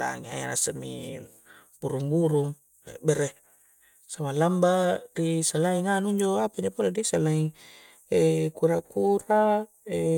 lange', nassemi burung-burung e'bbere'. sualamba' ri' selaing anu injo', apa injo' pole dih', selain e' kura-kura